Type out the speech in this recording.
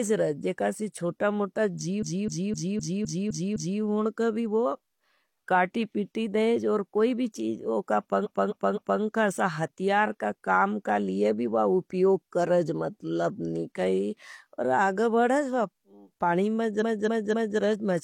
रज, जोकि छोता मोता जीव होनी का भी वो काटी पिती देज। और कोई भी पंखा सा हतियार का काम का लिये भी वा उप्योग करज। मतलब नहीं कही और आगबड़ाज पाणी मज रज